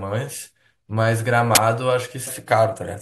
alemães, mas Gramado acho que, sei ficaram, tá ligado?